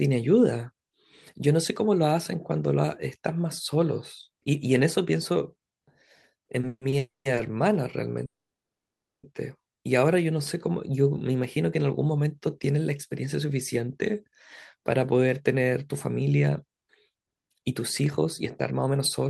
tiene ayuda. Yo no sé cómo lo hacen cuando la, están más solos. Y, y en eso pienso en mi hermana realmente. Y ahora yo no sé cómo, yo me imagino que en algún momento tienen la experiencia suficiente para poder tener tu familia y tus hijos y estar más o menos solo